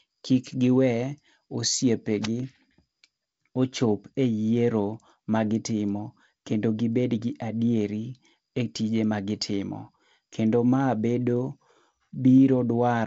Kik giwe osiepegi ochop e yiero magitimo kendo gibed gi adieri etije magitimo. Kendo ma bedo biro dwaro